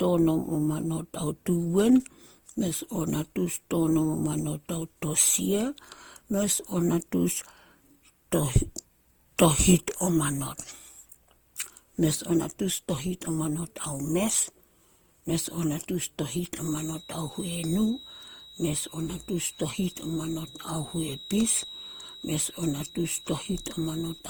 tonom o manot ao tuwen, mes o natus tonom o manot ao tosia, mes o natus tohi- tohit o manot. Mes o natus tohit o manot ao mes, mes o natus tohit o manot ao huenu, mes o natus tohit o manot ao huepis, mes o natus tohit o manot